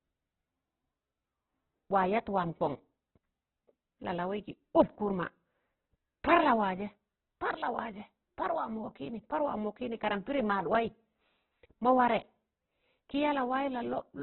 waa yat waam kọn, Lalawaị gị ụp kụrma parla waajẹ, par lawaajẹ, par waamụ wọọkịịnị, par waamọ wọkịịnị kanan pịdị ụp waị mọ warẹ kị ya la waị lọb-